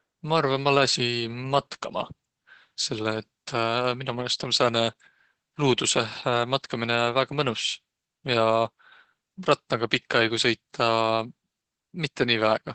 Ma arva, ma lääsiq matkama, selle et mino meelest om sääne luudusõh matkaminõ väega mõnus ja rattaga pikkä aigu sõitaq mitte nii väega.